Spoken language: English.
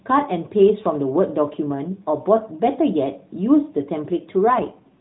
cut and paste from the word document or better yet use the template to write